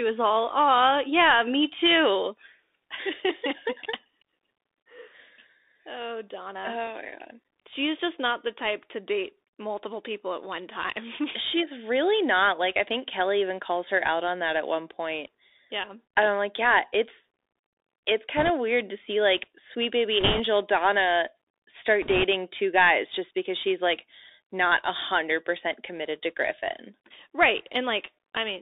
was all, aw, yeah, me too. oh, Donna. Oh, my God. She's just not the type to date multiple people at one time. She's really not. Like, I think Kelly even calls her out on that at one point. Yeah. And I'm like, yeah, it's it's kind of weird to see like sweet baby angel Donna start dating two guys just because she's like not a hundred percent committed to Griffin. Right. And like I mean,